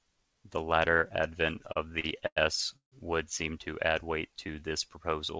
The later advent of the s would seem to add weight to this proposal.